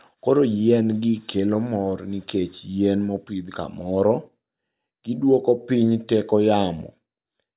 koro yien gi kelo mor nikech yien mopidh kamoro giduoko piny teko yamo.